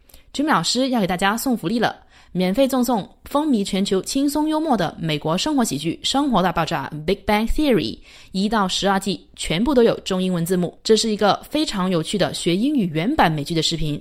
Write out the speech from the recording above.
君 y 老师要给大家送福利了，免费赠送风靡全球、轻松幽默的美国生活喜剧《生活大爆炸》（Big Bang Theory） 一到十二季，全部都有中英文字幕。这是一个非常有趣的学英语原版美剧的视频，